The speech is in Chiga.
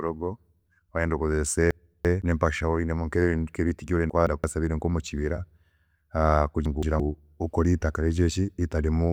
forogo, wayenda okozese empasha waaba oyine nke nkebiti ebi orenda kwaasa biraruga omukibira kugira ngu osigaze eitaka ritari ki, ritarimu